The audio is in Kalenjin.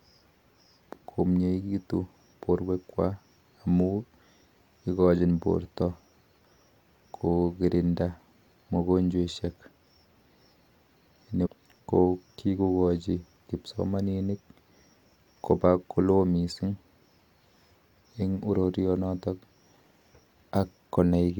noo kikokachi porta kokirinda mianwagik nepo kikokachi lagok konaii